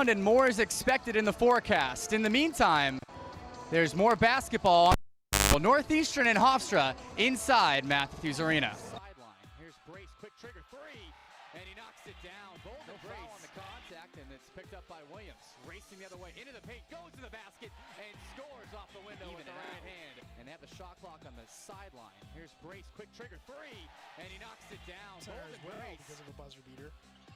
and more is expected in the forecast. In the meantime, there's more basketball on Northeastern and Hofstra inside Matthews Arena. Here's Brace, quick trigger three, and he knocks it down. Bolden no foul on the contact, and it's picked up by Williams. Racing the other way, into the paint, goes to the basket, and scores off the window Even with the right out. hand. And they have the shot clock on the sideline. Here's Brace, quick trigger three, and he knocks it down. Tires well because of a buzzer beater.